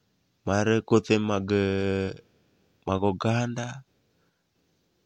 mar kothe mag oganda.